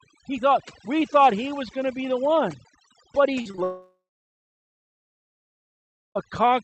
He thought, we thought he was going to be the one, but he's let a conquering